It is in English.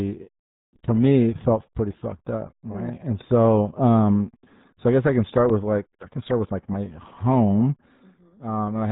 for me felt pretty fucked up, right? Mm. And so, um, so I guess I can start with like I can start with like my home um, and I